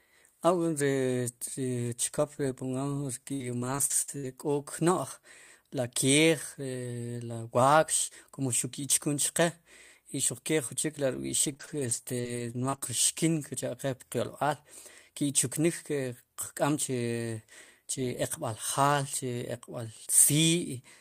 Way ri, ri chkop ri pongamos i más ik'o kno'j la keej i la waakx kum xuq ki'chkun chqe ixuq ke jun chik kb'i'xik nmaq rxkin kuj cha'qe puqyolb'al ki' chuknik ki'q k'am chu eqb'al jal chu eqb'al sii'